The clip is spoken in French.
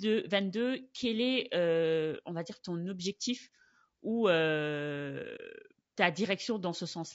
2022, quel est, euh, on va dire, ton objectif ou euh, ta direction dans ce sens-là